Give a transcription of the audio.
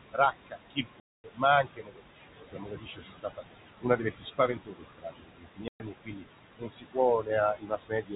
Raqqa, Kirkuk, ma anche anche Mogadiscio, perché a Mogadiscio c'è stata una delle più spaventose stragi degli ultimi anni e quindi non si può, né a, i mass media